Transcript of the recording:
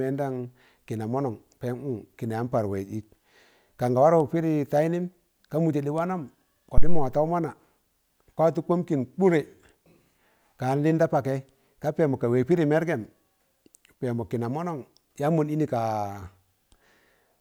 mẹn dan kịna mọnonm, pẹm un, kịna yaan paar waịz ịk kanga warụk pịrị tayịnịn ka mụjẹ ɗị wanam kọɗịnmọ wataụ mana ka watu kọm kịn kụrẹ kayan lịn da pakaị ka pẹmọ ka wẹg pịrị mergem pem kina monong, yan mon ini ga